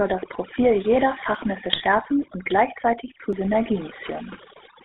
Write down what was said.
soll das Profil jeder Fachmesse schärfen und gleichzeitig zu Synergien führen.